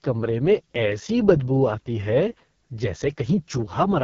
कमरे में ऐसी बदबू आती है जैसे कहीं चूहा मरा